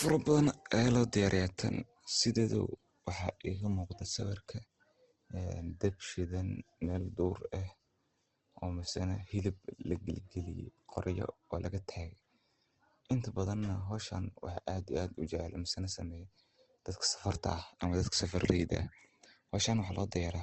faro badan. Eelo diyaar tan sideedu waxa ay igu muqda sawirka, ee, dabshidan meel duur ah oo ma ahsana hilib la geli geliyay qoriyo oo laga taag. Inta badanna howshan, waxaa aad u aad u jeceel isaga sameeyay dadka safarta ah ama dadka safarida. Howshan waxa loo diyaar ah